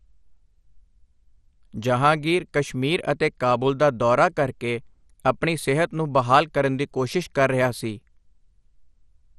ਜਹਾਂਗੀਰ ਕਸ਼ਮੀਰ ਅਤੇ ਕਾਬੁਲ ਦਾ ਦੌਰਾ ਕਰਕੇ ਆਪਣੀ ਸਿਹਤ ਨੂੰ ਬਹਾਲ ਕਰਨ ਦੀ ਕੋਸ਼ਿਸ਼ ਕਰ ਰਿਹਾ ਸੀ।